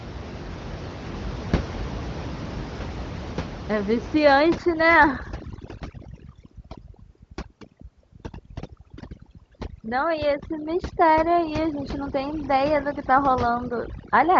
É viciante, né? Não, e esse mistério aí, a gente não tem ideia do que tá rolando. Aliás,